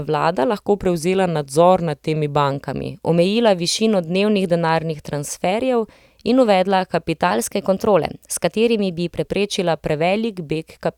vlada lahko prevzela nadzor nad temi bankami, omejila višino dnevnih denarnih transferjev in uvedla kapitalske kontrole, s katerimi bi preprečila prevelik beg